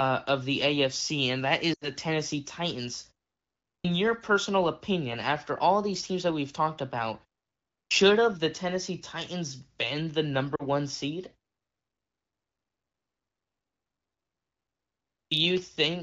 uh, of the AFC, and that is Tennessee Titans. In your personal opinion, after all these teams that we've talked about, should have the Tennessee Titans been the number one seed? you think